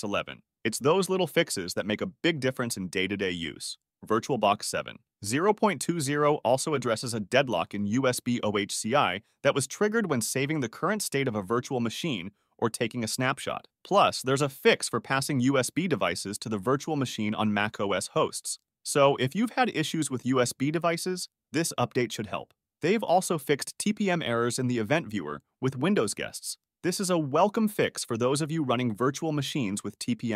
X11. It's those little fixes that make a big difference in day-to-day -day use. VirtualBox 7. 0.20 also addresses a deadlock in USB OHCI that was triggered when saving the current state of a virtual machine or taking a snapshot. Plus, there's a fix for passing USB devices to the virtual machine on macOS hosts. So if you've had issues with USB devices, this update should help. They've also fixed TPM errors in the event viewer with Windows guests. This is a welcome fix for those of you running virtual machines with TPM